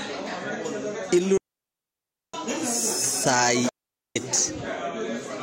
Ilura saai isiet